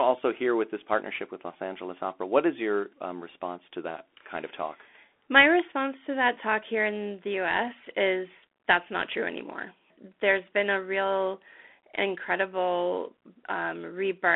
also here with this partnership with Los Angeles Opera, what is your um, response to that kind of talk? My response to that talk here in the US is that's not true anymore. There's been a real incredible um, rebirth